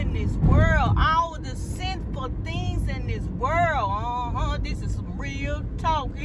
in this world, all the sinful things in this world. Uh huh. This is some real talk